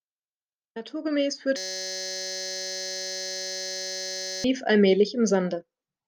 Naturgemäß führte verlief allmählich im Sande.